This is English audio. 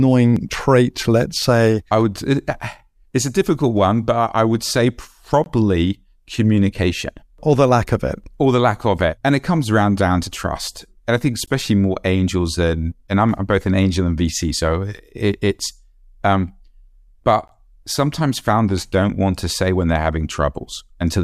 annoying trait? Let's say I would. it's a difficult one, but I would say probably communication or the lack of it, or the lack of it, and it comes around down to trust. And I think especially more angels and and I'm, I'm both an angel and VC, so it, it's um, but sometimes founders don't want to say when they're having troubles until